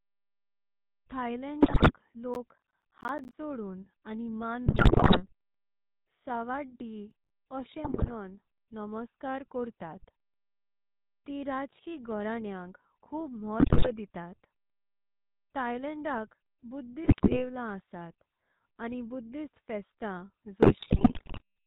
थायलँडाक लोक हात जोडून आनि मान बगवून। सवाटदी अशी म्हूनू नमन करतात तिं राजकी। घोराण्यांक खूब महत्व दीतात थायलँडाक बौद्ध। देवळां असात आनि बौद्ध फेस्तो जशिन